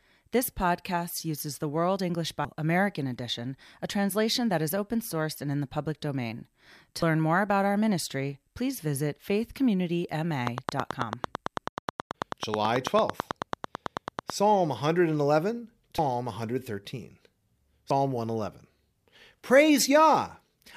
This podcast uses the World English Bible, American Edition, a translation that is open source and in the public domain. To learn more about our ministry, please visit faithcommunityma.com. July 12th Psalm 111 to Psalm 113. Psalm 111. Praise Yah!